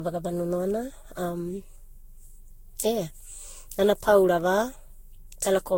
Gabagaba nonoana nana apaurava ea, nana apaurava telekom